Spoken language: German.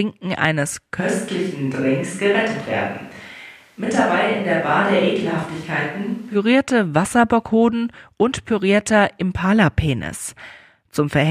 Trinken eines köstlichen Drinks gerettet werden. Mit dabei in der Bar der Ekelhaftigkeiten pürierte Wasserbockhoden und pürierter Impala-Penis. Zum